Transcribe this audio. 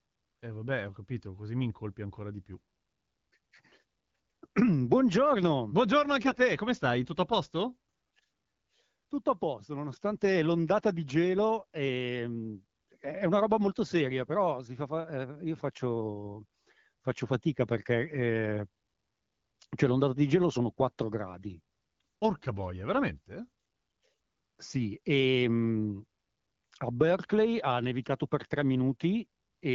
Eh vabbè, ho capito, così mi incolpi ancora di più. Buongiorno. Buongiorno anche a te, come stai? Tutto a posto? Tutto a posto, nonostante l'ondata di gelo, ehm, è una roba molto seria, però si fa eh, io faccio faccio fatica perché, ehm, cioè l'ondata di gelo sono 4 gradi. Orca boia, veramente? Sì, e, ehm, mh, a Berkeley ha nevicato per tre minuti